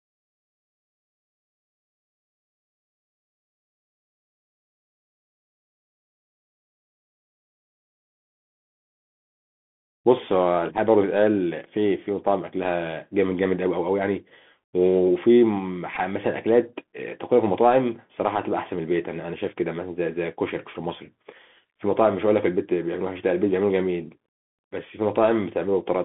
بص هو الحقيقه برضه اتقال في في مطاعم اكلها جامد جامد قوي قوي قوي يعني وفي م- ح- مثلا اكلات آه، تقريبا في المطاعم صراحه هتبقى احسن من البيت انا انا شايف كده مثلا زي زي الكشري الكشري المصري في مطاعم مش هقول لك البيت بيعملوا وحش لا البيت بيعملوا جميل بس في مطاعم بتعمله بطريقه